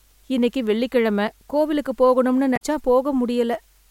இன்னைக்கு வெள்ளிக்கிழமை கோவிலுக்கு போகணும்னு நினைச்சா போக முடியல.